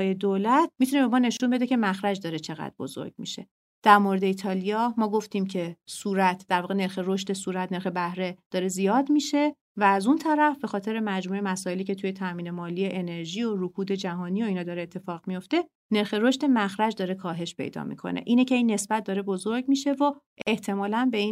دولت میتونه به ما نشون بده که مخرج داره چقدر بزرگ میشه در مورد ایتالیا ما گفتیم که صورت در واقع نرخ رشد صورت نرخ بهره داره زیاد میشه و از اون طرف به خاطر مجموعه مسائلی که توی تامین مالی انرژی و رکود جهانی و اینا داره اتفاق میفته نرخ رشد مخرج داره کاهش پیدا میکنه اینه که این نسبت داره بزرگ میشه و احتمالا به این